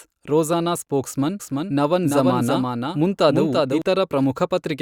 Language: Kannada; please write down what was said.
ರೋಜಾ಼ನಾ ಸ್ಪೋಕ್ಸ್ಮನ್, ನವನ್ ಜ಼ಮಾನಾ, ಮುಂತಾದವು ಇತರ ಪ್ರಮುಖ